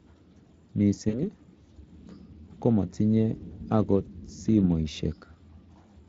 komotinye akot simoishek.